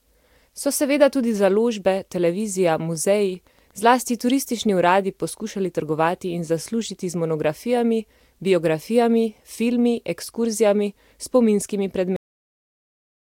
So seveda tudi založbe, televizija, muzeji, zlasti turistični uradi poskušali trgovati in zaslužiti z monografijami, biografijami, filmi, ekskurzijami, spominskimi predmeti.